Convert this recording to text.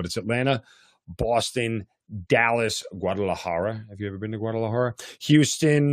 it's Atlanta, Boston, Dallas, Guadalajara. Have you ever been to Guadalajara? Houston,